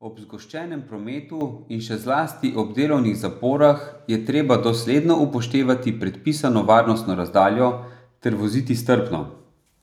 Ob zgoščenem prometu in še zlasti ob delovnih zaporah je treba dosledno upoštevati predpisano varnostno razdaljo ter voziti strpno.